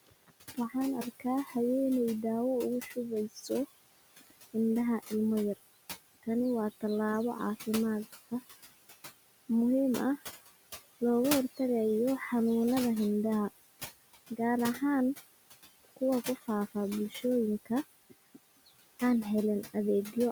Waxaanarkaa haweeney daawa ugashubeyso indaha ilma yar. Tani waa talaabo caafimad muhiim ah loogahortagaya xanuunadha indaha gaar ahaan kuwa kufaafa bulshooyinka aan heli adheegyo